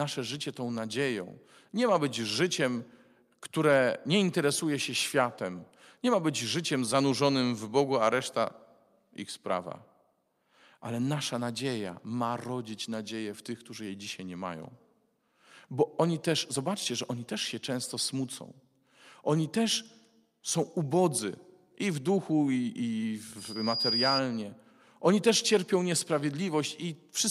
nasze życie tą nadzieją nie ma być życiem, które nie interesuje się światem, nie ma być życiem zanurzonym w Bogu, a reszta ich sprawa. Ale nasza nadzieja ma rodzić nadzieję w tych, którzy jej dzisiaj nie mają. Bo oni też, zobaczcie, że oni też się często smucą. Oni też są ubodzy i w duchu, i, i w materialnie. Oni też cierpią niesprawiedliwość i wszystko